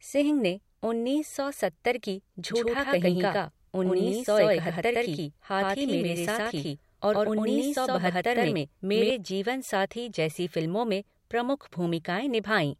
सिंह ने उन्नीस सौ सत्तर की झूठा कहीं का, उन्नीस सौ इकहत्तर की हाथी मेरे साथी और उन्नीस सौ बहत्तर में मेरे जीवन साथी जैसी फिल्मों में प्रमुख भूमिकाएँ निभाईं।